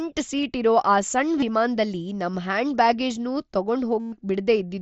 ಎಂಟು ಸೀಟ್ ಇರೋ ಆ ಸಣ್ ವಿಮಾನ್ದಲ್ಲಿ ನಮ್ ಹ್ಯಾಂಡ್ ಬ್ಯಾಗೇಜ್ನೂ ತಗೊಂಡ್ಹೋಗಕ್‌ ಬಿಡ್ದೇ ಇದ್ದಿದ್ದು